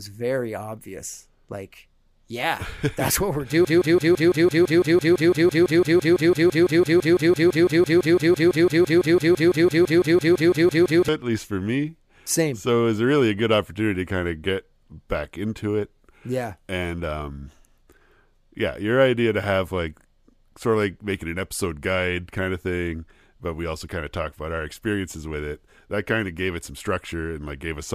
was very obvious. Like, yeah, that's what we're doing bit, at least for me. Same. So it was really a good opportunity to kind of get back into it. Yeah. And um, yeah, your idea to have like sort of like making an episode guide kind of thing, but we also kind of talk about our experiences with it. That kind of gave it some structure and like gave us